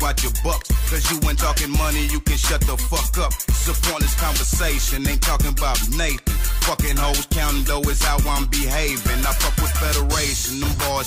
about your bucks. Cause you ain't talking money, you can shut the fuck up. It's a pointless conversation, ain't talking about Nathan. Fucking hoes counting though is how I'm behaving. I fuck with Federation, them bars